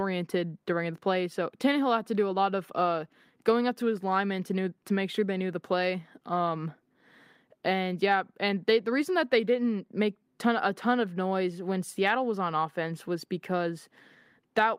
disoriented during the play. So Tannehill had to do a lot of uh, going up to his linemen to knew, to make sure they knew the play. Um, and yeah, and they, the reason that they didn't make ton a ton of noise when Seattle was on offense was because that